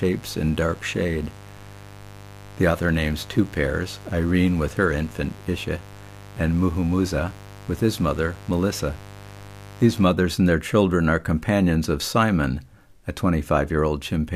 shapes in dark shade. The author names two pairs Irene with her infant, Isha, and Muhumuza with his mother, Melissa. These mothers and their children are companions of Simon, a 25 year old